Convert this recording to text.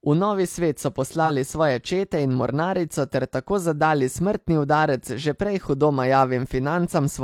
V novi svet so poslali svoje čete in mornarico ter tako zadali smrtni udarec že prej hudo majavim financam